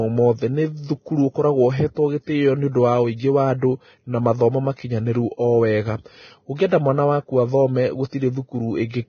mothe. Nĩ thukuru ũkoragwo ukoragwo ũhetwo gĩtĩo nĩ ũndũ wa wũingĩ wa andũ na mathomo makinyanĩru wega. Ũngĩenda mwana waku athome gũtirĩ thukuru